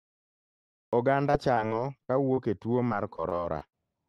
oganda chang'o kawuok e tuo mar korora.